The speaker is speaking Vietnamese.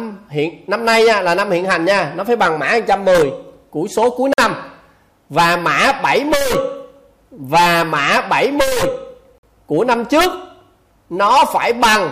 hiện năm nay nha, là năm hiện hành nha nó phải bằng mã 110 của số cuối năm và mã 70 và mã 70 của năm trước nó phải bằng